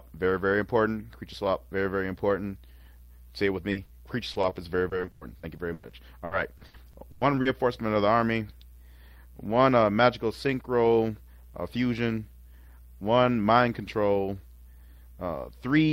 very, very important. Creature Swap, very, very important. Say it with me creature swap is very, very important. Thank you very much. All right. One reinforcement of the army, one uh, magical synchro uh, fusion, one mind control, uh, three